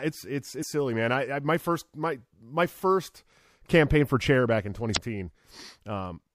it's it's silly, man. I, I my first my my first campaign for chair back in 2017. Um,